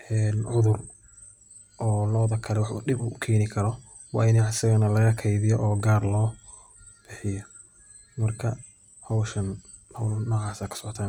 howl noocan ayaa kasocota